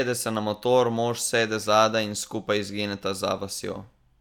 se na motor, mož sede zadaj in skupaj izgineta za vasjo.